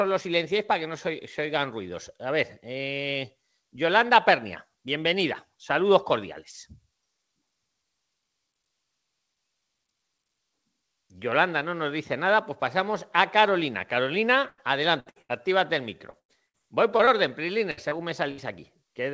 os lo silenciéis para que no se, oigan ruidos. A ver, eh, Yolanda Pernia, bienvenida. Saludos cordiales. Yolanda no nos dice nada, pues pasamos a Carolina. Carolina, adelante, actívate el micro. Voy por orden, Priliner, según me salís aquí, que